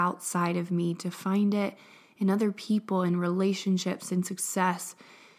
outside of me, to find it in other people, in relationships, in success,